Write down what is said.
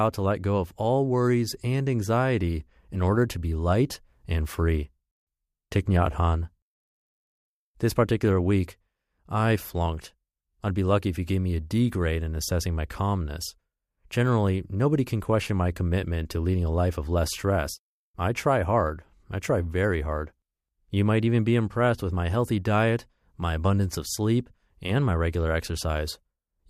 to let go of all worries and anxiety in order to be light and free. Thich Nhat Hanh. This particular week, I flunked. I'd be lucky if you gave me a D grade in assessing my calmness. Generally, nobody can question my commitment to leading a life of less stress. I try hard. I try very hard. You might even be impressed with my healthy diet, my abundance of sleep, and my regular exercise.